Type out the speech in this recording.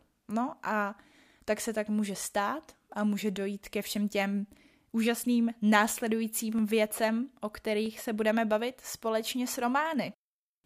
No a tak se tak může stát a může dojít ke všem těm úžasným následujícím věcem, o kterých se budeme bavit společně s romány.